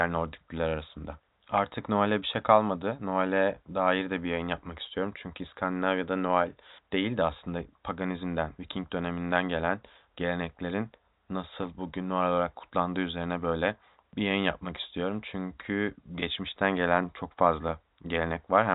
diğer Nordik diller arasında. Artık Noel'e bir şey kalmadı. Noel'e dair de bir yayın yapmak istiyorum. Çünkü İskandinavya'da Noel değil de aslında paganizmden, Viking döneminden gelen geleneklerin nasıl bugün Noel olarak kutlandığı üzerine böyle bir yayın yapmak istiyorum. Çünkü geçmişten gelen çok fazla gelenek var.